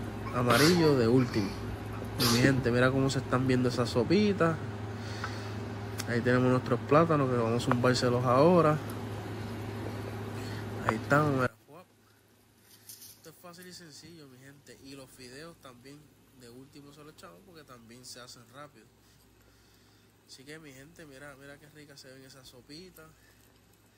amarillos de último. Y mi gente, mira cómo se están viendo esas sopitas. Ahí tenemos nuestros plátanos que vamos a zumbárselos ahora. Ahí están, mira, guapo. Esto es fácil y sencillo, mi gente. Y los fideos también, de último se los echamos porque también se hacen rápido. Así que, mi gente, mira, mira qué rica se ven esas sopitas.